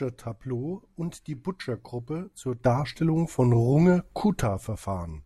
Butcher-Tableau und die Butcher-Gruppe zur Darstellung von Runge-Kutta-Verfahren.